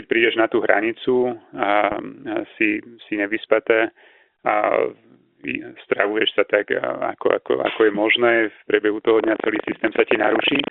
prídeš na tú hranicu a, a si, si nevyspaté a stravuješ sa tak, ako, ako, ako je možné, v priebehu toho dňa celý systém sa ti naruší.